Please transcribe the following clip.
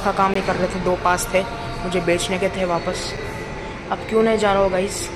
का काम नहीं कर रहे थे दो पास थे मुझे बेचने के थे वापस अब क्यों नहीं जा रहा हूँ गाइस